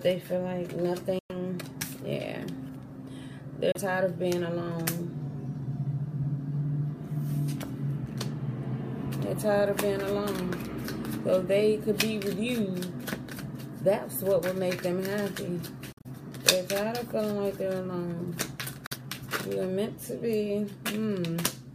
they feel like nothing, yeah. They're tired of being alone. They're tired of being alone. So they could be with you. That's what would make them happy. They're tired of feeling like they're alone. We are meant to be. Hmm.